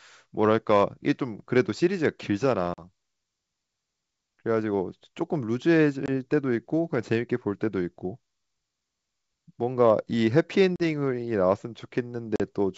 뭐랄까 이게 좀 그래도 시리즈가 길잖아. 그래가지고 조금 루즈해질 때도 있고 그냥 재밌게 볼 때도 있고 뭔가 이 해피엔딩이 나왔으면 좋겠는데 또